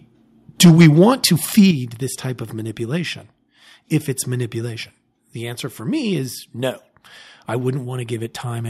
Do we want to feed this type of manipulation? If it's manipulation, the answer for me is no. I wouldn't want to give it time,